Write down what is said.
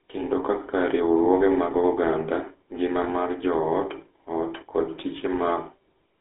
Kendo kaka riwruoge mag oganda, ngima mar jo ot, ot, kod tije ma